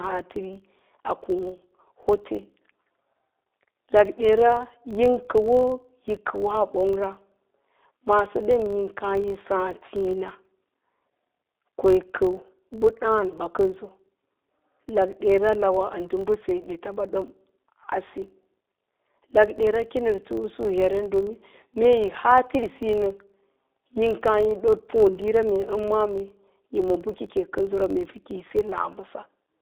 haa tiri a kung afe. Lakɗeera yin kawwa, yi kəuwa bonyra maaso ɗam yin káá yi sáá tina ko yi kəu bə ɗáán ɓa kənso, lakɗééra lauwa ndə mbəseyaa ɓataɓa ɗəm a sin. Lakɗééra kinirto'usu heren don mee yi haa tirsinə, yin káá yi ɗot póó diira mee ən ma'ára mkee pə ko yi se láá bəsa.